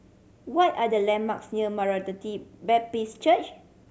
what are the landmarks near Maranatha Baptist Church